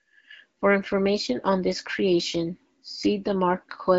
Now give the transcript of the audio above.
For information on this creation, see the Marquess